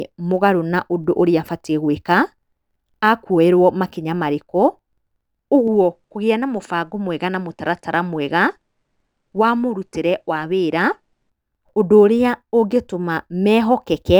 mũgarũ na ũndũ ũrĩa atabatiĩ gwĩka akuoerwo makinya marĩkũ. Ũguo kũgĩa na mũbango mwega na mũtaratara mwega wa mũrutĩre wa wĩra, ũndũ ũrĩa ũngĩtũma mehokeke